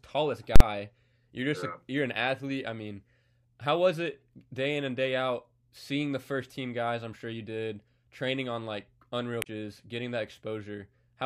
tallest guy. You're just yeah. a, you're an athlete. I mean, how was it day in and day out seeing the first team guys? I'm sure you did training on like unreal pitches, getting that exposure how